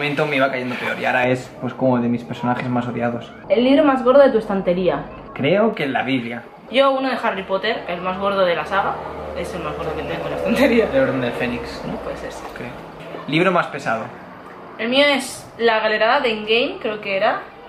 momento me iba cayendo peor y ahora es pues como de mis personajes más odiados. El libro más gordo de tu estantería. Creo que la Biblia. Yo uno de Harry Potter, el más gordo de la saga. Es el más gordo que tengo en la estantería. El orden del Fénix, ¿no? Puede ser. Creo. Libro más pesado. El mío es La galerada de Endgame, creo que era.